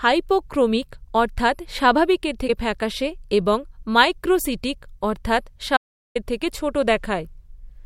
Hypochromic, অর্থাৎ স্বাভাবিকের থেকে ফ্যাকাশে এবং মাইক্রোসিটিক, অর্থাৎ স্বাভাবিকের চেয়ে ছোট দেখায়।